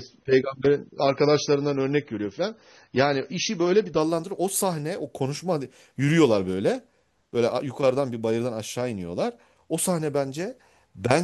peygamberin arkadaşlarından örnek veriyor falan. Yani işi böyle bir dallandırır. O sahne, o konuşma hani yürüyorlar böyle. Böyle a- yukarıdan bir bayırdan aşağı iniyorlar. O sahne bence bence